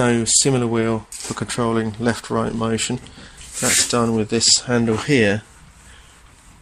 no similar wheel for controlling left-right motion. That's done with this handle here,